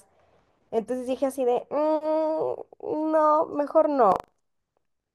Entonces dije así de, "Mm, no, mejor no.